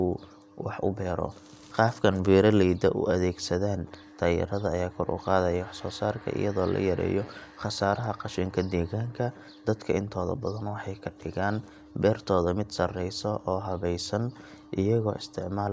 uu wax u beero. Qaabkan beeralayda u adeegsadaan taayirada ayaa kor u qaadaya waxsoosaarka iyadoo la yareeyo khasaaraha qashinka deegaanka. Dadka intooda badan waxay ka dhigaan beertooda mid sareysa oo habaysan iyagoo isticmaalaya